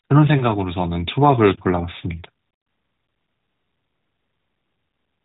그런 생각으로 저는 초밥을 골라봤습니다.